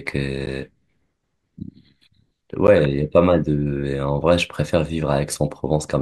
euh, Ouais, il y a pas mal de... et en vrai, je préfère vivre à Aix-en-Provence qu'à